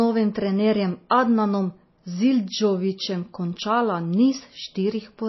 novim trenerjem Adnanom Zildžovićem končala niz štirih